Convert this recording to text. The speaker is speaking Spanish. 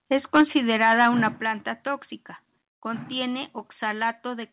Es considerada una planta tóxica, contiene oxalato de